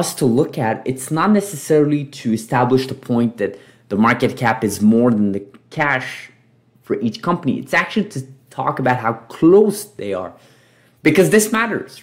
us to look at. It's not necessarily to establish the point that the market cap is more than the cash for each company. It's actually to talk about how close they are because this matters,